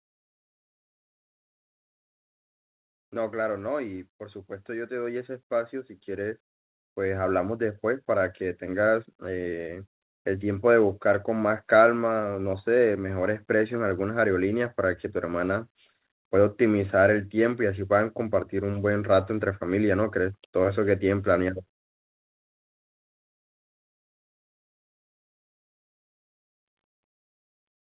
No, claro, no. Y por supuesto yo te doy ese espacio si quieres, pues hablamos después para que tengas eh, el tiempo de buscar con más calma, no sé, mejores precios en algunas aerolíneas para que tu hermana pueda optimizar el tiempo y así puedan compartir un buen rato entre familia, ¿no crees? Todo eso que tienen planeado.